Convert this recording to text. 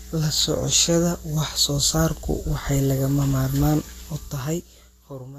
La socoshada wax soo saarku waxay lagama maarmaan u tahay horumarka.